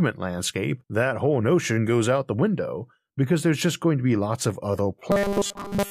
landscape, that whole notion goes out the window, because there's just going to be lots of other players on the